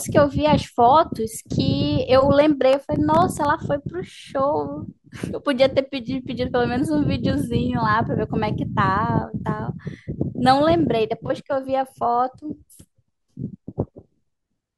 que eu vi as fotos, que eu lembrei. Eu falei, nossa, ela foi pro show. Eu podia ter pedido, pedido pelo menos um videozinho lá pra ver como é que tá e tal. Não lembrei. Depois que eu vi a foto,